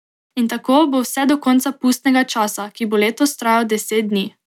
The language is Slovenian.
In tako bo vse do konca pustnega časa, ki bo letos trajal deset dni.